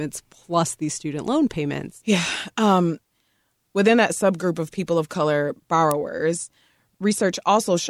plus these student loan payments. Yeah. Um, within that subgroup of people of color borrowers, research also